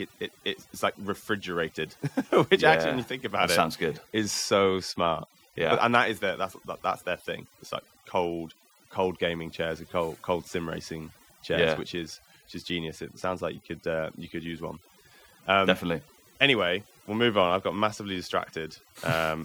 it, it it's like refrigerated, which yeah, actually, when you think about it, sounds good. Is so smart. Yeah, but, and that is their that's that's their thing. It's like cold cold gaming chairs and cold cold sim racing chairs, yeah. which is which is genius. It sounds like you could uh, you could use one. Um, Definitely. Anyway, we'll move on. I've got massively distracted um,